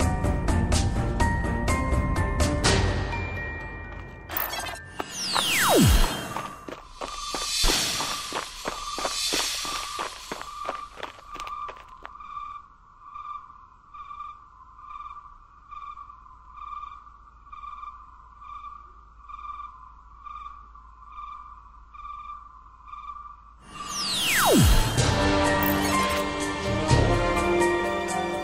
Oh!